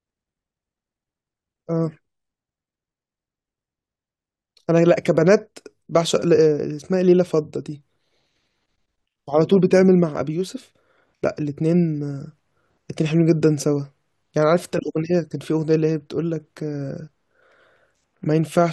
اه انا لا كبنات بعشق ل- آه، اسمها إيه؟ ليلى فضة دي وعلى طول بتعمل مع ابي يوسف لا الاتنين آه، الاتنين حلوين جدا سوا يعني عارف انت الاغنية كان في اغنية اللي هي بتقول لك آه، ما ينفعش